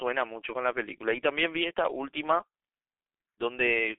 mucho con la película. Y también vi esta última donde